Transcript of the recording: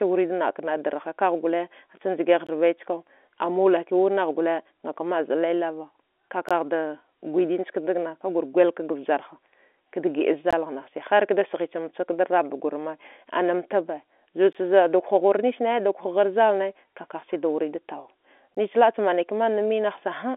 wura da naka naka da nha ka guli ce ndzagarve ska a mul ka mul uwe naha zda lude labe labara ka da gweda ka kwara gwala ka ga vjaraha gida da zallanaheci ci har kada mca ka da rabgwarje ma ana tabe to ju za da kughra nise ko ne da kughra zallane, ka ka wre da tawa, nice laba mane mane mni, kha!